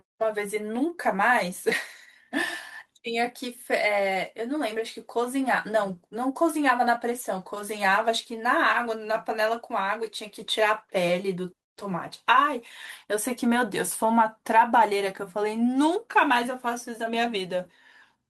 uma vez e nunca mais. Tinha que. fe- é, eu não lembro, acho que cozinhar. Não, não cozinhava na pressão. Cozinhava, acho que na água, na panela com água, e tinha que tirar a pele do tomate. Ai, eu sei que, meu Deus, foi uma trabalheira que eu falei, nunca mais eu faço isso na minha vida.